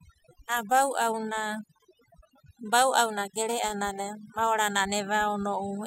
Bau'auna, bau'auna gereanana maoranana e vaono'u,